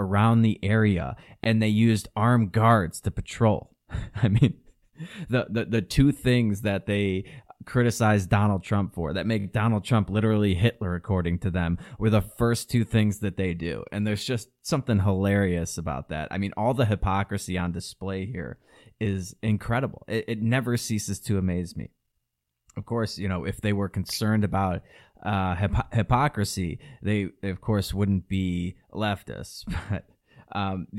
around the area, and they used armed guards to patrol. I mean, the, the the two things that they criticize Donald Trump for that make Donald Trump literally Hitler according to them were the first two things that they do and there's just something hilarious about that. I mean all the hypocrisy on display here is incredible. It, it never ceases to amaze me of course, you know, if they were concerned about uh, hip- hypocrisy, they, they, of course wouldn't be leftists. But um,